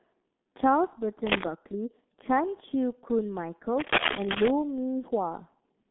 Charles Burton Buckley Chan Chew Koon Michael and Lou Mee Wah